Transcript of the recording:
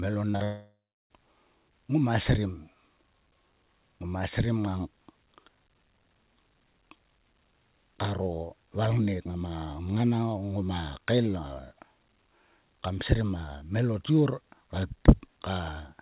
mhelo nama ngoma srim. Ngoma srim ngang karo valngnek. ngama mngan nang ngoma kael o. Kam srim a mhelo tyor ka